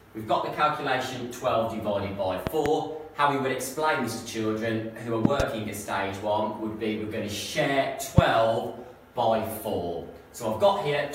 We've got the calculation 12 divided by 4. How we would explain this to children who are working at stage 1 would be we're going to share 12 by four. So I've got here